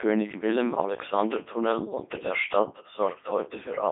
König-Willem-Alexander-Tunnel unter der Stadt sorgt heute für